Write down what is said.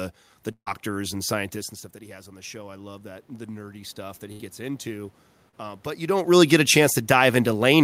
the doctors and scientists and stuff that he has on the show. I love that the nerdy stuff that he gets into. Uh, but you don't really get a chance to dive into Layne as